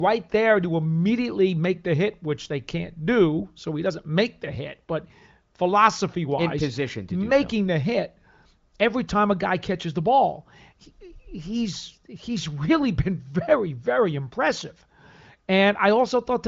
right there to immediately make the hit, which they can't do. So he doesn't make the hit, but philosophy wise, in position to making so. the hit every time a guy catches the ball. He, he's he's really been very very impressive. And I also thought